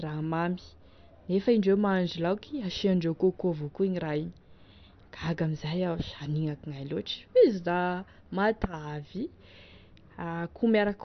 raha mamy nefa indreo laha mahandro laoky asiandreo kôkô avao koa igny raha igny da gaga amizay iaho sa, akonamignaia loatry izy da matavy, akoho miaraky